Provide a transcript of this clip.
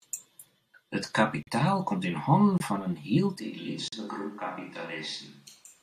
It kapitaal komt yn hannen fan in hieltyd lytsere groep kapitalisten.